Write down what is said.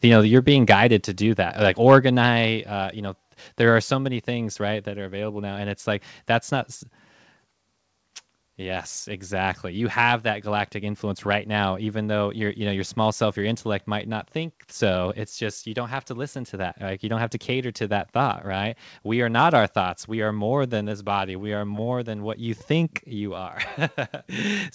you know you're being guided to do that. Like organize, uh, you know, there are so many things right that are available now, and it's like that's not Yes, exactly. You have that galactic influence right now, even though your you know your small self, your intellect might not think so. It's just you don't have to listen to that. Like you don't have to cater to that thought, right? We are not our thoughts. We are more than this body. We are more than what you think you are.